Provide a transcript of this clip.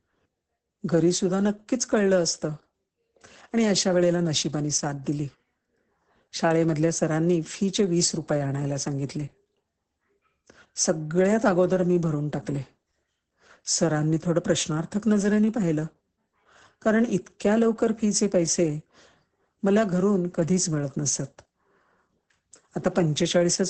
घरीसुद्धा नक्कीच कळलं असतं आणि अशा वेळेला नशिबाने साथ दिली शाळेमधल्या सरांनी फीचे वीस रुपये आणायला सांगितले सगळ्यात अगोदर मी भरून टाकले सरांनी थोडं प्रश्नार्थक नजरेने पाहिलं कारण इतक्या लवकर फीचे पैसे मला घरून कधीच मिळत नसत आता पंचेचाळीसच